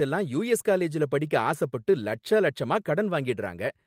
எல்லாம் யுஎஸ் காலேஜ்ல படிக்க ஆசப்பட்டு லட்ச லட்சமா கடன் வாங்கிடுறாங்க,